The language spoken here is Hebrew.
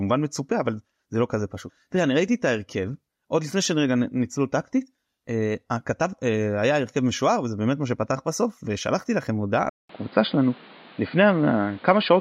כמובן מצופה אבל זה לא כזה פשוט. תראה אני ראיתי את ההרכב עוד לפני שרגע ניצלו טקטית אה, הכתב אה, היה הרכב משוער וזה באמת מה שפתח בסוף ושלחתי לכם הודעה בקבוצה שלנו לפני כמה שעות